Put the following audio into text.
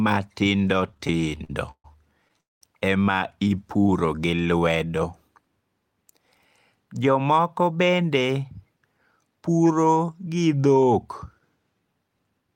matindo tindo ema ipuro gi lwedo, jomoko bende puro gi dhok,